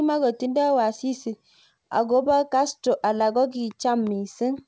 chekimukotindo wasisi ak kobo Castro, alak kokicham mising.